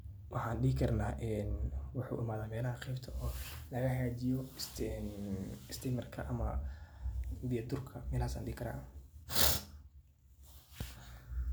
Waxaan dhihi karnaa een wuxuu imaade meelaha qeybta oo laga hagaajiyo istiimarka ama biya durka, meelahaas aan dhihi karaa.